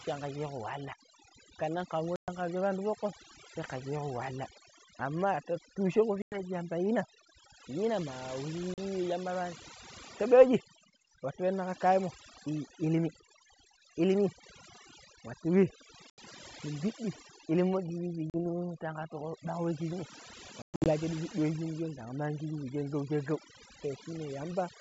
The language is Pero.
shanga shego wahhalla kanan ka wa shangar shobani ti fudgo sai ka shego wahahlla amma ti tushen kupira shi yamba yi na yina ma washimar yuwani ta ɓajji watu penna ka kayanmo illimi illimi watu yu mun bidi illinmo kishi sha shunnu tagatu ko bang wai kiiji moi tin la shadu pidi wai shin shon dan man kishi wa shangau shangau se yamba